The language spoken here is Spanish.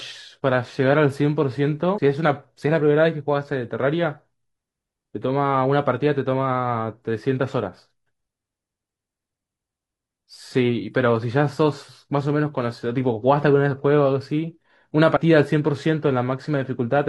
ll- para llegar al 100% si es una, si es la primera vez que juegas eh, Terraria, te toma una partida te toma 300 horas. Sí, pero si ya sos más o menos conocido, tipo, jugaste alguna vez el juego o algo así, una partida al 100% en la máxima dificultad